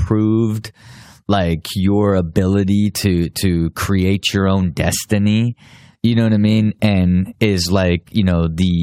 proved like your ability to to create your own destiny you know what i mean and is like you know the